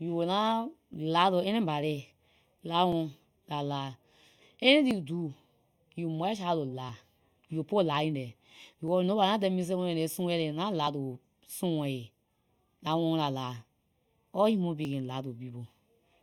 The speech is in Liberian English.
you will nah lie to anybody, lah one lah lie. Anything you do, you must have to lie, you will put lying there, because nobody nah tell me say under this sun here, they nah lie to someone yet; dah one lah lie, all human being can lie to people.